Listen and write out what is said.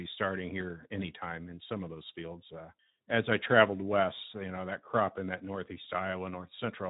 be starting here anytime in some of those fields. Uh, as I traveled west, you know that crop in that northeast Iowa, north central